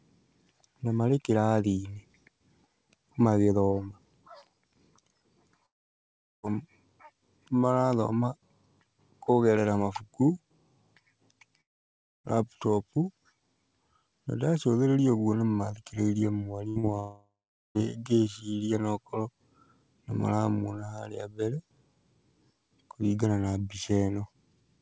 na marĩ kĩrathi-inĩ magĩthoma. marathoma kũgerera mabuku, laptop u, na ndacũthiriria ũguo nĩ mathikĩrĩirie mwarimũ ngĩciria no ũkorwo nĩ maramuona harĩa mbere kũringana na mbica ĩno,